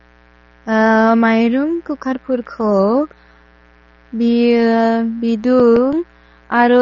मए रुन्ग् कुकर् पुर को बि दून्ग् अरो